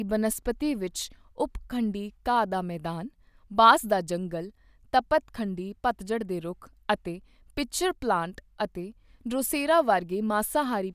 ਬਨਸਪਤੀ ਵਿੱਚ ਉੱਪ ਖੰਡੀ ਘਾਹ ਦਾ ਮੈਦਾਨ, ਬਾਂਸ ਦਾ ਜੰਗਲ, ਤਪਤ ਖੰਡੀ ਪਤਝੜ ਦੇ ਰੁੱਖ ਅਤੇ ਪਿੱਚਰ ਪਲਾਂਟ ਅਤੇ ਡ੍ਰੋਸੇਰਾ ਵਰਗੇ ਮਾਂਸਾਹਾਰੀ